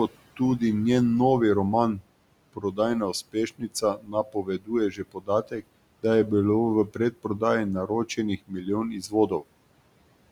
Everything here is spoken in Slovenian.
tudi njen novi roman prodajna uspešnica, napoveduje že podatek, da je bilo v predprodaji naročenih milijon izvodov.